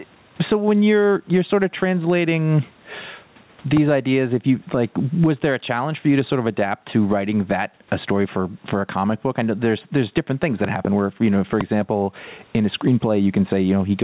so when you're you're sort of translating these ideas if you like was there a challenge for you to sort of adapt to writing that a story for for a comic book i know there's there's different things that happen where you know for example in a screenplay, you can say, you know, he